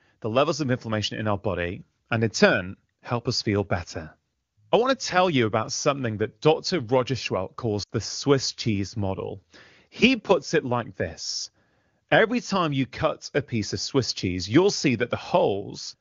the levels of inflammation in our body and in turn help us feel better. I want to tell you about something that Dr. Roger Seheult calls the Swiss cheese model. He puts it like this. Every time you cut a piece of Swiss cheese, you'll see that the holes